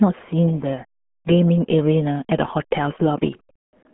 not seen the gaming arena at hotel's lobby